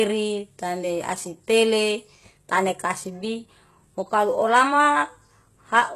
uheri, tanle asitele, tani kasibi okalo olama ha